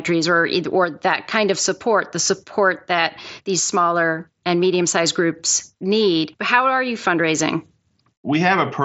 pantries or or that kind of support, the support that these smaller and medium sized groups need. How are you fundraising? We have a